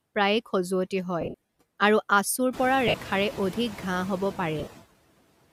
প্ৰায়ে খজুৱতি হয় আৰু আঁচোৰ পৰা ৰেখাৰে অধিক ঘাঁ হ'ব পাৰে।